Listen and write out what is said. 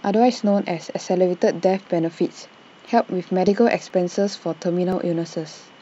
otherwise known as accelerated death benefits help with medical expenses for terminal illnesses